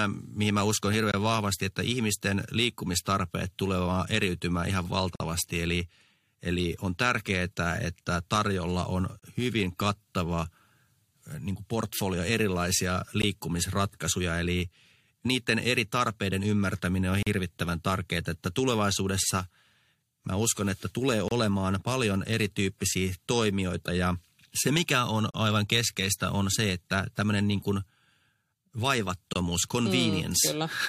mä, mihin mä uskon hirveän vahvasti, että ihmisten liikkumistarpeet tulevat eriytymään ihan valtavasti. Eli, eli on tärkeää, että tarjolla on hyvin kattava niin kuin portfolio erilaisia liikkumisratkaisuja. Eli niiden eri tarpeiden ymmärtäminen on hirvittävän tärkeää, että tulevaisuudessa mä uskon, että tulee olemaan paljon erityyppisiä toimijoita ja se, mikä on aivan keskeistä, on se, että tämmöinen niin kuin – vaivattomuus, mm, convenience, mm,